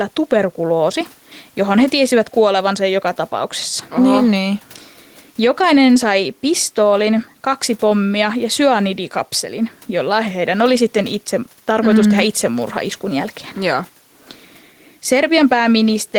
tuberkuloosi, johon he tiesivät kuolevansa joka tapauksessa. Oho. Niin, niin. Jokainen sai pistoolin, kaksi pommia ja syanidikapselin, jolla heidän oli sitten itse, tarkoitus mm. tehdä itsemurha iskun jälkeen. Joo. Serbian pääministeri